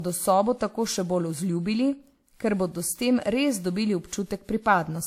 bodo sobo tako še bolj vzljubili, ker bodo s tem res dobili občutek pripadnosti.